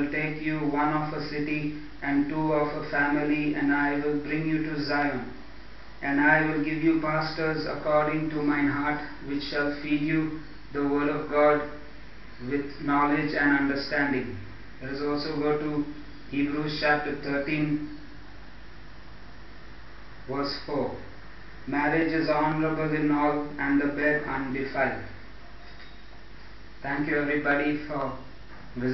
will take you one of a city and two of a family, and I will bring you to Zion. And I will give you pastors according to mine heart, which shall feed you the word of God with knowledge and understanding. Let us also go to Hebrews chapter 13, verse 4. Marriage is honorable in all, and the bed undefiled. Thank you, everybody, for